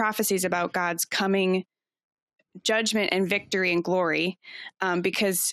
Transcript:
prophecies about God's coming judgment and victory and glory um, because